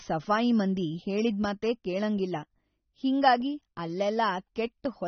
ಸಫಾಯಿ ಮಂದಿ ಹೇಳಿದ್‌ ಮಾತೇ ಕೇಳಂಗಿಲ್ಲಾ ಹಿಂಗಾಗಿ ಅಲ್ಲೆಲ್ಲಾ ಕೆಟ್‌